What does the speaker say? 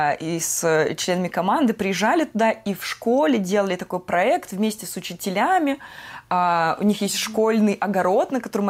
и с членами команды приезжали туда и в школе делали такой проект вместе с учителями. А, у них есть школьный огород, на котором